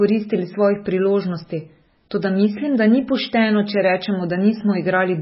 izkoristili svojih priložnosti, toda mislim, da ni pošteno, če rečemo, da nismo igrali